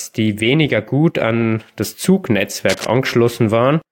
die weniger gut an das Zugnetzwerk angeschlossen waren